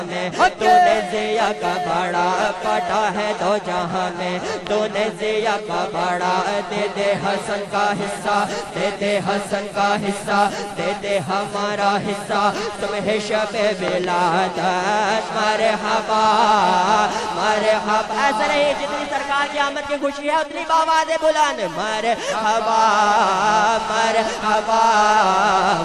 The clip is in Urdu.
میں تو نے زیا کا بڑا پٹا ہے دو جہاں میں تو نے زیا کا بڑا دے دے حسن کا حصہ دے دے حسن کا حصہ دے دے ہمارا حصہ تمہیں شب ولادت مارے حبا مارے حبا ایسا نہیں جتنی سرکار کی آمد کی خوشی ہے اتنی باواد بلان مارے حبا مارے حبا